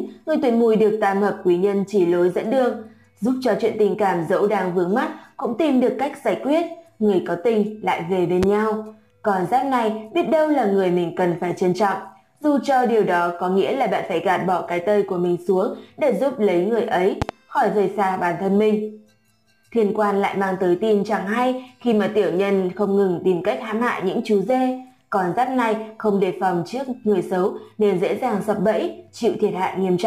người tuổi mùi được tam hợp quý nhân chỉ lối dẫn đường, giúp cho chuyện tình cảm dẫu đang vướng mắt cũng tìm được cách giải quyết, người có tình lại về bên nhau. Còn giáp này biết đâu là người mình cần phải trân trọng, dù cho điều đó có nghĩa là bạn phải gạt bỏ cái tơi của mình xuống để giúp lấy người ấy khỏi rời xa bản thân mình. Thiên quan lại mang tới tin chẳng hay khi mà tiểu nhân không ngừng tìm cách hãm hại những chú dê. Còn giáp này không đề phòng trước người xấu nên dễ dàng sập bẫy, chịu thiệt hại nghiêm